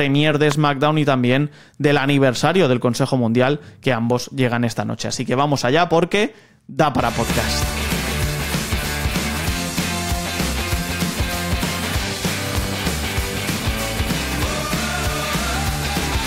premier de SmackDown y también del aniversario del Consejo Mundial que ambos llegan esta noche. Así que vamos allá porque da para podcast.